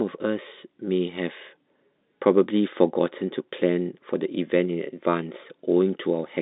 of us may have probably forgotten to plan for the event in advance owing to our